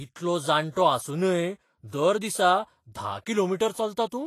इतलो जाणटो आसूनय दर दिसा धा कि.मी. चलता तूं